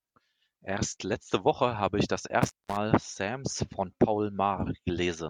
Erst letzte Woche habe ich das erste mal Sams von Paul Maar gelesen.